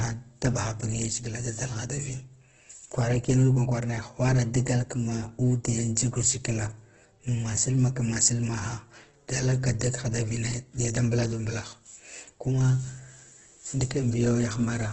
da baha bug yazgila da dalha da vinkwar ndikenud kwaran kwara whara digal kama ude jugwa yazgila masilma ka masilmaha dalka disha da vine yada mbu ladu mbulaho kumma ndiken biyo yahmare